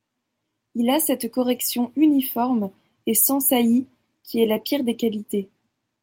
Il a cette correction uniforme et sans saillies qui est la pire des qualités.